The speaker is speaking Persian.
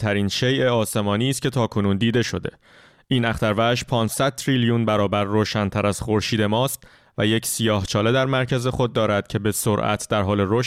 ترین شیء آسمانی است که تاکنون دیده شده این اختروش 500 تریلیون برابر روشنتر از خورشید ماست و یک سیاه چاله در مرکز خود دارد که به سرعت در حال رشد